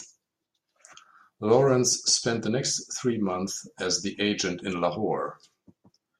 Lawrence spent the next three months as the agent in Lahore.